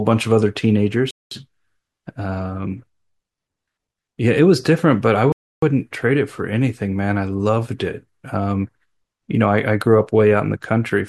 bunch of other teenagers. Um, Yeah, it was different, but I wouldn't trade it for anything, man. I loved it. Um, you know, I, I grew up way out in the country,